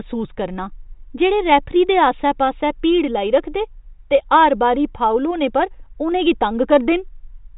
मसूस करनां जेह्ड़े रेफरी दे आस्सै पास्सै भीड़ लाई रखदे ते हर बारी फाउल होने पर उ'नें गी तंग करदे न।